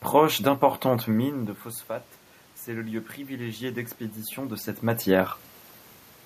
Proche d'importantes mines de phosphate, c'est le lieu privilégié d'expédition de cette matière.